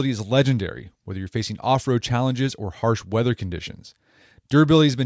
is legendary, whether you're facing off road challenges or harsh weather conditions. Durability has been